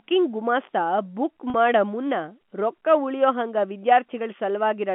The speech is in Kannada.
ಬುಕ್ಕಿಂಗ್‌ ಗುಮಾಸ್ತ ಬುಕ್‌ ಮಾಡ ಮುನ್ನ ರೊಕ್ಕ ಉಳ್ಯೂ ಹಂಗ ವಿದ್ಯಾರ್ಥಿಗಳ್‌ ಸಲ್ವಾಗಿರ